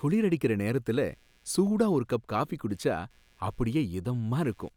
குளிரடிக்கற நேரத்துல சூடா ஒரு கப் காஃப்பி குடிச்சா அப்படியே இதமா இருக்கும்